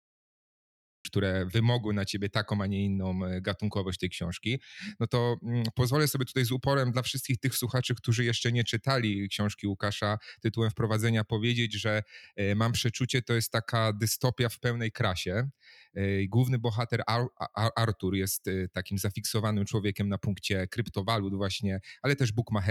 o które wymogły na ciebie taką, a nie inną y, gatunkowość tej książki, no to mm, pozwolę sobie tutaj z uporem dla wszystkich tych słuchaczy, którzy jeszcze nie czytali książki Łukasza tytułem wprowadzenia powiedzieć, że y, mam przeczucie, to jest taka dystopia w pełnej krasie. E, główny bohater Ar Ar Artur jest e, takim zafiksowanym człowiekiem na punkcie kryptowalut właśnie, ale też